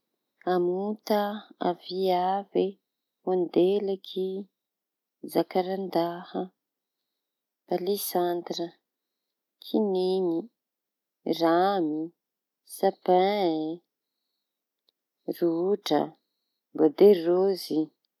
hamonta, aviavy, vondelaky, zakarandaha, palisandra, kiniñy, ramy, sapin rotra, boade rozy,